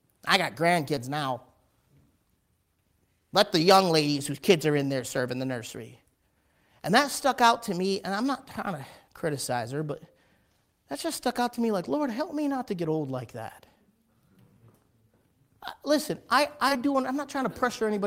I got grandkids now. Let the young ladies whose kids are in there serve in the nursery. And that stuck out to me, and I'm not trying to criticize her, but that just stuck out to me like, Lord, help me not to get old like that. Uh, listen, I, I do, I'm not trying to pressure anybody